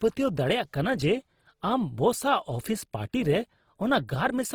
ᱯᱟᱹᱛᱭᱟᱹᱣ ᱫᱟᱲᱮᱭᱟᱜ ᱠᱟᱱᱟ ᱡᱮ ᱟᱢ ᱵᱚᱥᱟᱜ ᱟᱯᱷᱤᱥ ᱯᱟᱨᱴᱤᱨᱮ ᱚᱱᱟ ᱜᱟᱨᱢᱮᱥᱟ